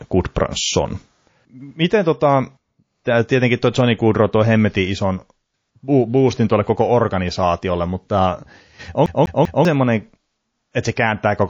Goodbranson. Miten tota, tietenkin tuo Johnny Goodrow tuo hemmetin ison boostin tuolle koko organisaatiolle, mutta onko semmoinen, että se kääntää koko